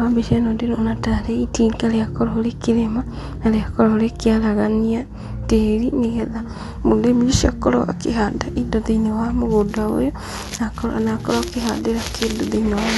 wa mbica ĩno ndĩrona tarĩ itinga rĩakorwo rĩkĩrĩma na rĩakorwo rĩkĩaragania tĩri nĩgetha mũrĩmi ũcio akorwo akĩhanda indo thĩinĩ wa mũgũnda ũyũ, na akorwwo akĩhandĩra kĩndũ thĩinĩ wa